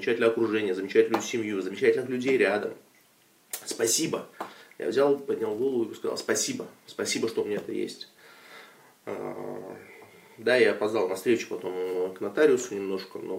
замечательное окружение, замечательную семью, замечательных людей рядом. Спасибо. Я взял, поднял голову и сказал, спасибо, спасибо, что у меня это есть. Э, да, я опоздал на встречу потом э, к нотариусу немножко,